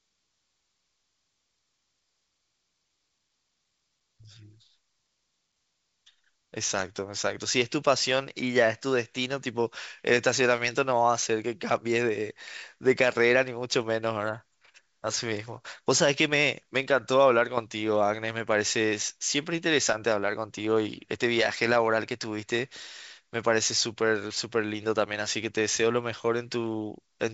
Exacto, exacto. Si es tu pasión y ya es tu destino, tipo, el estacionamiento no va a hacer que cambies de, de carrera, ni mucho menos, ¿verdad? Así mismo. Vos sabés que me, me encantó hablar contigo, Agnes. Me parece s- siempre interesante hablar contigo y este viaje laboral que tuviste me parece súper, súper lindo también. Así que te deseo lo mejor en tu, en